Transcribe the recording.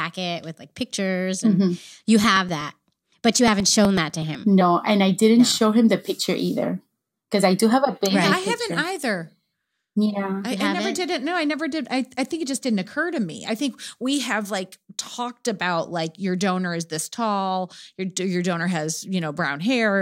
packet with like pictures and mm-hmm. you have that, but you haven't shown that to him. No. And I didn't no. show him the picture either because I do have a big. Right. I haven't either. Yeah. I, I never did it. No, I never did. I, I think it just didn't occur to me. I think we have like talked about like your donor is this tall, your your donor has, you know, brown hair,